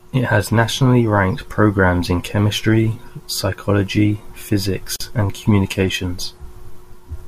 It has nationally ranked programs in chemistry, psychology, physics, and communications.